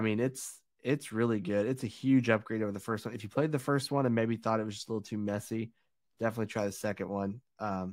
mean it's it's really good. It's a huge upgrade over the first one. If you played the first one and maybe thought it was just a little too messy, definitely try the second one. Um,